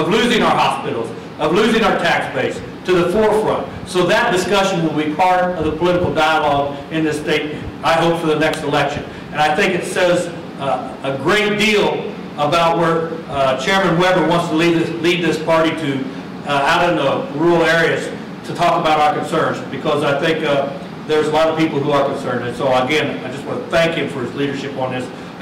of losing our hospitals, of losing our tax base to the forefront. So that discussion will be part of the political dialogue in this state, I hope, for the next election. And I think it says uh, a great deal about where uh, Chairman Webber wants to lead this, lead this party to uh, out in the rural areas to talk about our concerns because I think uh, there's a lot of people who are concerned. And so again, I just want to thank him for his leadership on this.